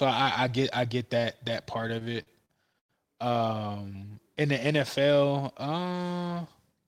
I, I get I get that that part of it. Um, in the NFL, uh,